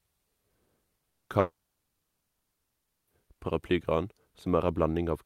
Karl (paraplygran), som er ei blanding av